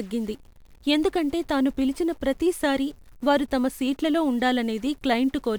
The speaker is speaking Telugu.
తగ్గింది, ఎందుకంటే తాను పిలిచిన ప్రతిసారీ వారు తమ సీట్లలో ఉండాలనేది క్లయింటు